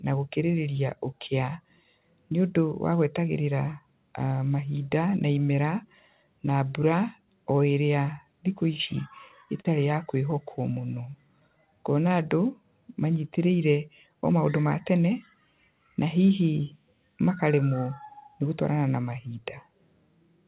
na gũkirĩrĩria ũkĩa, nĩundũ wa gwetagĩrĩra aah mahinda, na imera, na mbura,o ĩrĩa thikũ ici ĩtarĩ ya kwĩhokwo mũno, ngona andũ manyitĩrĩire o maũndũ matene, na hihi makaremwo nĩ gũtwarana na mahinda.